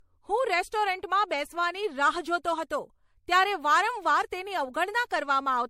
હું રેસ્ટોરન્ટમાં બેસવાની રાહ જોતો હતો ત્યારે વારંવાર તેની અવગણના કરવામાં